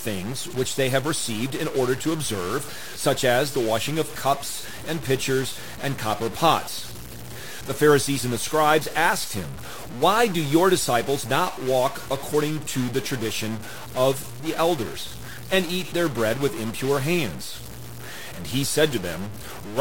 things which they have received in order to observe, such as the washing of cups and pitchers and copper pots. The Pharisees and the scribes asked him, Why do your disciples not walk according to the tradition of the elders, and eat their bread with impure hands? And he said to them,